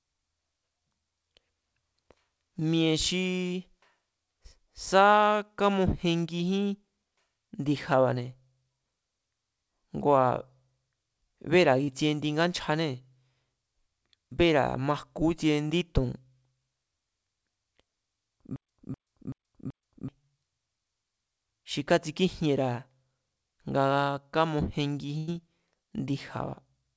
Mi̱e̱ xi sá kamojengijín ndi̱ja̱ba̱ne̱, ngua̱ béra̱ i̱tsie indi ngánchjanée̱, béra̱ majku ítsie indí to̱n, xi kátsikíjienra̱ nga kámojengijín ndi̱ja̱ba̱.